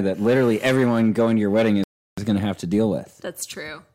that literally everyone going to your wedding is going to have to deal with. That's true.